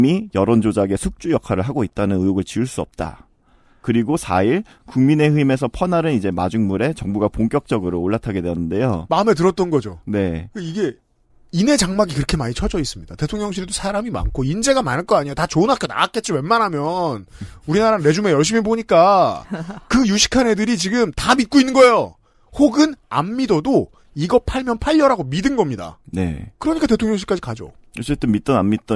여론조작의 숙주 역할을 하고 있다는 의혹을 지울 수 없다. 그리고 4일 국민의힘에서 퍼나른 이제 마중물에 정부가 본격적으로 올라타게 되었는데요. 마음에 들었던 거죠. 네. 이게 인해 장막이 그렇게 많이 쳐져 있습니다. 대통령실에도 사람이 많고 인재가 많을 거 아니에요. 다 좋은 학교 나왔겠지 웬만하면. 우리나라 레주메 열심히 보니까 그 유식한 애들이 지금 다 믿고 있는 거예요. 혹은 안 믿어도 이거 팔면 팔려라고 믿은 겁니다. 네. 그러니까 대통령실까지 가죠. 어쨌든 믿든안 믿던